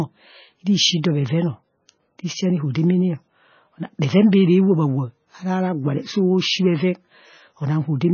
ire shi dọ bheven ọ. Sii shi ani, hodemene ọ. Bheven bee re wap a wap ara ragwa re so shi bheven onang hodemene